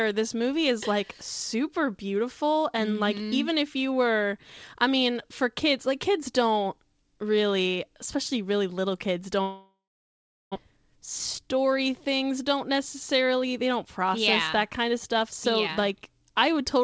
This movie is like super beautiful and mm-hmm. like even if you were I mean, for kids, like kids don't really, especially really little kids don't story things don't necessarily they don't process yeah. that kind of stuff. So yeah. like I would totally